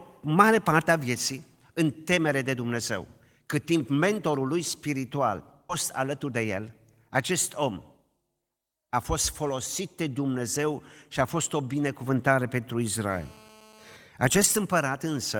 mare parte a vieții, în temere de Dumnezeu, cât timp mentorul lui spiritual fost alături de el, acest om a fost folosit de Dumnezeu și a fost o binecuvântare pentru Israel. Acest împărat însă,